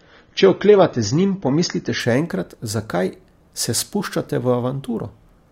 Če oklevate z njim, pomislite še enkrat, zakaj se spuščate v avanturo.